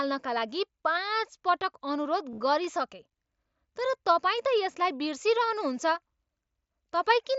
निकाल्नका लागि पाँच पटक अनुरोध गरिसकेँ तर तपाईँ त यसलाई बिर्सिरहनु हुन्छ, तपाईँ किन